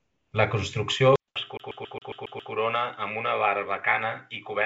La construcció es corona amb una barbacana i coberta de teula àrab.